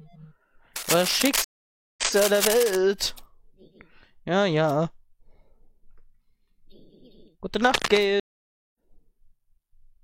Aber das Schicksal der Welt. Ja, ja. Gute Nacht, Gail.